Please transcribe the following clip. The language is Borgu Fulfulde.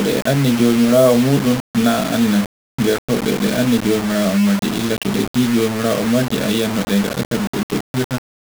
e anndi jomirawo muɗun, na annan jartoɗe ɗe anndi jomirawo majje illa to ɗi nji jomirawo majje a yi'ai no ɗe ngaɗata to doggirta,